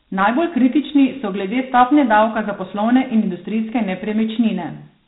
Najbolj kritični so glede stopnje davka za poslovne in industrijske nepremičnine.